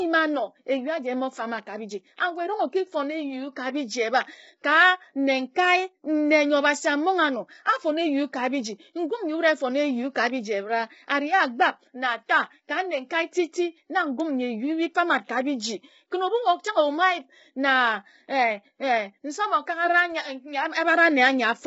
anor eju aji emofama kabiji and wae erong okifon eju kabiji eba ka nnekae nne nyor obasi amenga anor afon eyui ka biji ngum nyi wud efon eyui kabiji ebira areh agbord ata ka nnekae titi na ngum nyi eyui eki famad kabiji kin ebu wae chang oyuma ayip na eh eh nsop okak-ara nyia nyi ebare anne anyi afor